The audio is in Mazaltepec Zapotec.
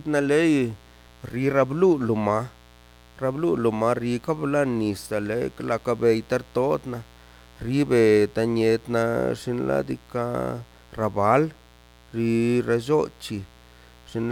na lei rira bluoon lo ma rieka la nisa lee ka beirta todna ribe tainetna xinladika rabal ri rechoti xinla